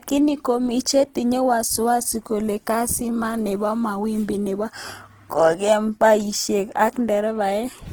Lakini komi chetindo wasiwasi kole keziman nebo mawimbi nebo konge'em baishek ak nderevae.